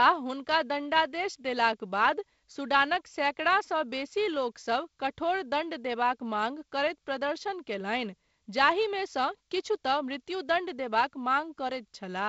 हुनका दण्डादेश देलाक बाद सूडानक सैकड़ासँ बेसी लोकसब कठोर दण्ड देबाक माँग करैत प्रदर्शन कयलनि जाहिमेसँ किछु तँ मृत्युदण्ड देबाक माँग करैत छलाह।